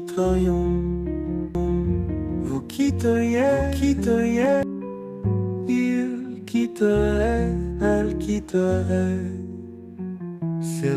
quitterions, vous quitteriez, il quitterait, elle quitterait, c'est